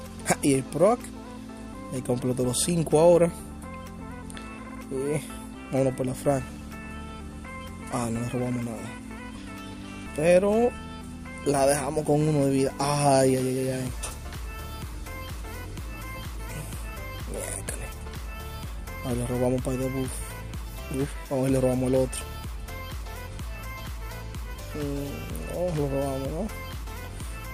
y el proc. Ahí completo los cinco ahora. Eh, vámonos por la Frank. Ah, no le robamos nada. Pero la dejamos con uno de vida. Ay, ay, ay, ay. Ahora le robamos para de buff. Uf, Ahora le robamos el otro. Mm, no, lo robamos, ¿no?